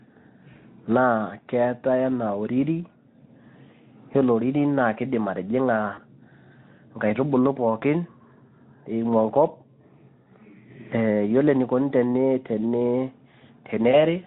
naa keetae anaa oriri . yiolo oriri naa kidim atijinga nkaitubulu pookin eimu enkop .ee yiolo enikoni teni teni teneeri